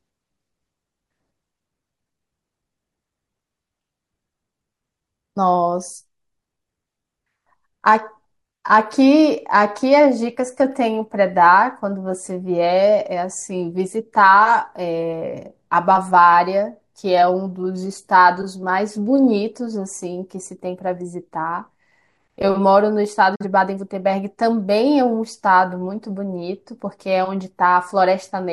Nossa. A- Aqui, aqui as dicas que eu tenho para dar quando você vier é assim, visitar é, a Bavária, que é um dos estados mais bonitos assim que se tem para visitar. Eu moro no estado Baden-Württemberg, também é um estado muito bonito, porque é onde está a Floresta